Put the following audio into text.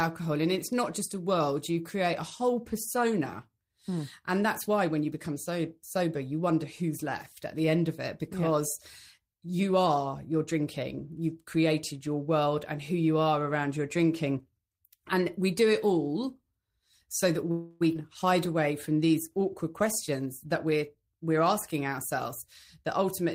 alcohol. And it's not just a world, you create a whole persona. Mm. And that's why when you become so sober, you wonder who's left at the end of it because yeah. you are your drinking. You've created your world and who you are around your drinking. And we do it all so that we can hide away from these awkward questions that we're we're asking ourselves that ultimately